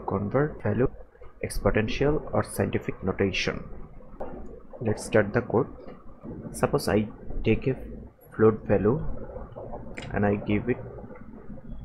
to convert value exponential or scientific notation let's start the code suppose i take a float value and i give it